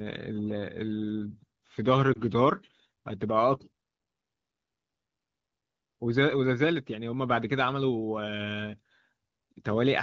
ال ال في ظهر الجدار هتبقى اكتر وز- ولا زالت يعني هما بعد كده عملوا آه، توالي